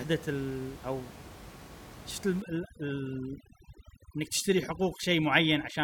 وحده ال او شفت ال ال ال انك تشتري حقوق شيء معين عشان